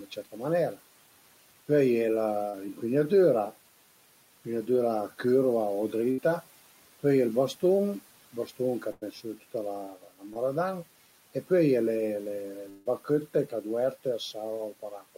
'na certa manera, pöi a ie l'impügnadüra, l'impügnadüra cürva o drita, pöi ël bastun, ël bastun ch'a ten sü tüt l'ambaradan e pöi a ie le bachëtte ch'a duvertu e a seru ël paracua